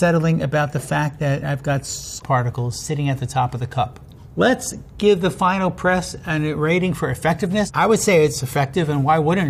unsettling about the fact that I've got so particles sitting at the top of the cup. Let's give the FinalPress a rating for effectiveness. I would say it's effective, and why wouldn't